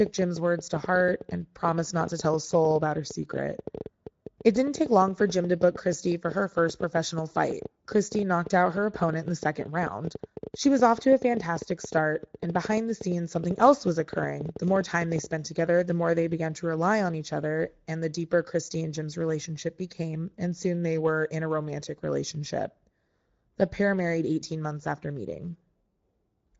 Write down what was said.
took Jim's words to heart and promised not to tell a soul about her secret. It didn't take long for Jim to book Christy for her first professional fight. Christy knocked out her opponent in the second round. She was off to a fantastic start, and behind the scenes, something else was occurring. The more time they spent together, the more they began to rely on each other, and the deeper Christy and Jim's relationship became, and soon they were in a romantic relationship. The pair married 18 months after meeting.